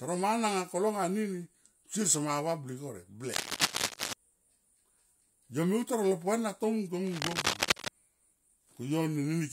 Toro mana kolo nga nini, kusie sama vablik horek ble. Yo me utor alo puana tomung, tomung buop ma ka yo ni neni